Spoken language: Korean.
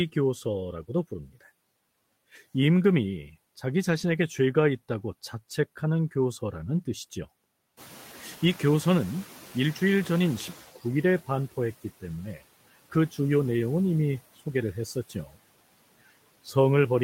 교서라고도 부릅니다. 임금이 자기 자신에게 죄가 있다고 자책하는 교서라는 뜻이지요. 이 교서는 일주일 전인 19일에 반포했기 때문에 그 주요 내용은 이미 소개를 했었죠. 성을